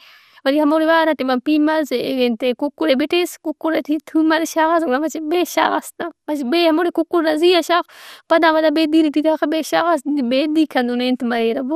وری ہموڑے وا ہراٹیم آ پیماز ئے، انت ئے کُکڑ ئے بِٹیس، کُکڑ ئٹی تھومات ئے شاغاس گُڑا مچہ بے شاغاس تہ۔ بے ہموڑے کُکڑ نا زیاشاغ۔ پدا ولدا بیدیر ئٹی داخہ بے شاغاس بیدیرک ہندن انت مریرہ